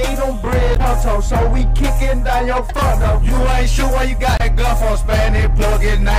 need them breads pronto. So we kicking down your front door. You ain't shooting you got that gun for Spanish plug his name